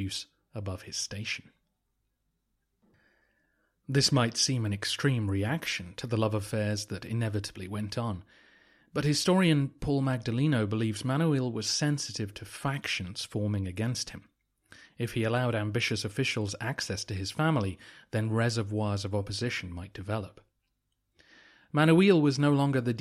above his station. This might seem an extreme reaction to the love affairs that inevitably went on, but historian Paul Magdalino believes Manuel was sensitive to factions forming against him. If he allowed ambitious officials access to his family, then reservoirs of opposition might develop. Manuel was no longer the